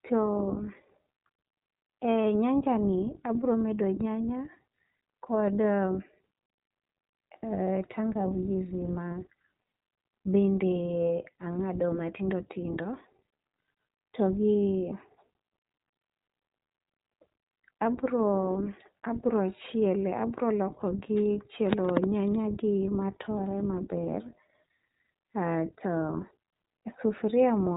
To e nyanja ni abro medo nyanya kod tangawizi ma bende ang'ado matindo tindo, to gi abro abro chiele, abro lokogi chielo nyanya gi matore maber. Ato sufria